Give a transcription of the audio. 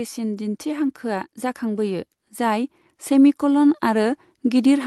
गोरलैसिन दिनथि हांखोआ जाखांबोयो, जाय सेमिक'लन आरो गिदिर हांखोखौ